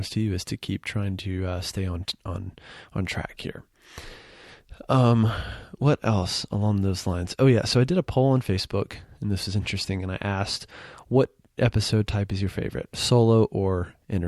to you is to keep trying to uh, stay on on on track here. Um, what else along those lines? Oh yeah, so I did a poll on Facebook, and this is interesting. And I asked, "What episode type is your favorite, solo or